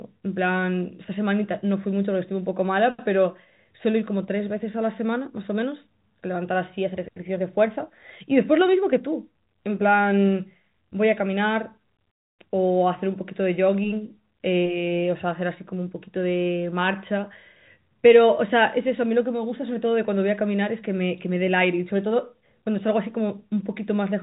En plan, esta semanita no fui mucho porque estuve un poco mala, pero suelo ir como tres veces a la semana, más o menos, levantar así, hacer ejercicios de fuerza. Y después lo mismo que tú. En plan, voy a caminar o a hacer un poquito de jogging, eh, o sea, hacer así como un poquito de marcha. Pero, o sea, es eso, a mí lo que me gusta sobre todo de cuando voy a caminar es que me, que me dé el aire y sobre todo cuando salgo así como un poquito más lejos